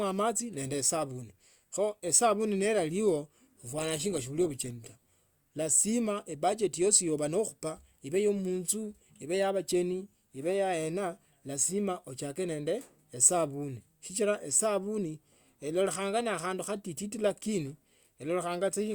amatsi nende esavuni. Kho esavuni nelaliyo vufwana shinga sivuli ovucheni ta. lazima ebacheti yosi yova nokhupa ive yo munzu ive ya vacheni iva ya yena lazima o hake nende esavuni. Shichira esavuni ilolekhanga nakhandu shititi lakini ilolakha shinga